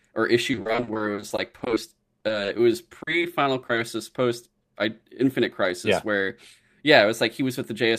or issue run where it was, like, post, uh, it was pre Final Crisis, post Infinite Crisis, yeah. where, yeah, it was like he was with the JSA